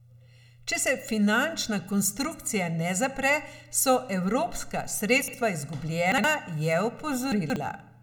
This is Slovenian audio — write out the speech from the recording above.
Če se finančna konstrukcija ne zapre, so evropska sredstva izgubljena, je opozorila.